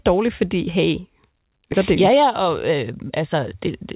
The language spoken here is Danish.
dårlig, fordi hey, hvis virker det. Ja, ja, og øh, altså, det, det,